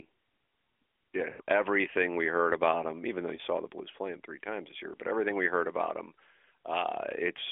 you know everything we heard about him. Even though you saw the Blues play him three times this year, but everything we heard about him, uh, it's